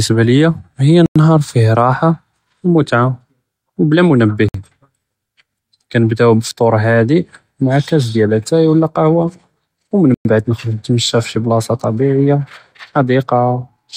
ליָא, הִיא נְהַאר פִיה רַחַה ו מֻתְעָה, ו בְּלָא מֻנְבַּה, כִּנַבְּדָאוּ בִּפִכּוּר חָדֵء עם כּוּס דּאתאי אוּ קהווה, ו מןבעד נִתְמַשַּׁה פִי שִי בּלָאסָה טבעִיה, חַדִיקָה,